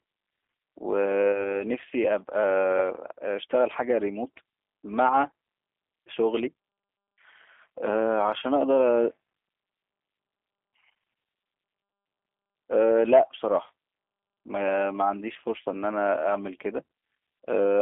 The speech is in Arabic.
ونفسي ابقى اشتغل حاجة ريموت مع شغلي أه عشان اقدر أه لا بصراحة ما ما عنديش فرصة ان انا اعمل كده أه